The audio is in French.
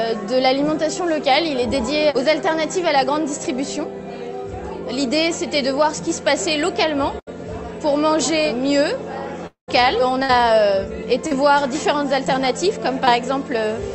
de l'alimentation locale, il est dédié aux alternatives à la grande distribution. L'idée, c'était de voir ce qui se passait localement pour manger mieux, local. On a été voir différentes alternatives, comme par exemple